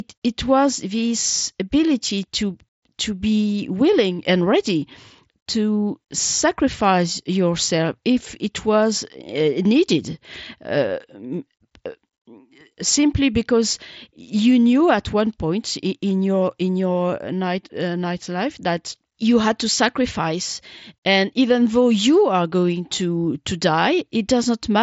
it was this ability to to be willing and ready to sacrifice yourself if it was uh, needed uh, simply because you knew at one point in your in your knight uh, knight life that you had to sacrifice and even though you are going to to die it does not